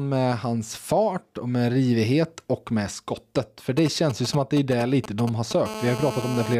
med hans fart och med rivighet och med skottet. För det känns ju som att det är det lite de har sökt. Vi har ju pratat om det flera